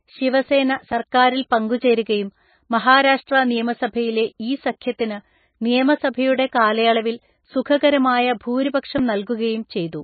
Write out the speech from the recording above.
ശിവസേന സര്‍ക്കാരില്‍ പങ്കുചേരുകയും മഹാരാഷ്ട്രാനിയമസഭയിലെ ഈ സഖ്യത്തിന് നിയമസഭയുടെ കാലയളവിൽ സുഖകരമായ ഭൂരിപക്ഷംനൽകുകയും ചെയ്തു.